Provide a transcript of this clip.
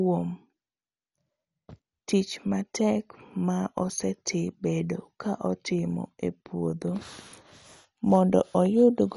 kuom tich matek ma osebedo ka otimo e puodho mondo oyudgo